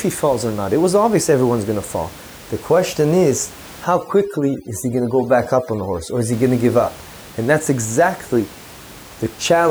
he falls or not. It was obvious everyone's going to fall. The question is, how quickly is he going to go back up on the horse or is he going to give up? And that's exactly the challenge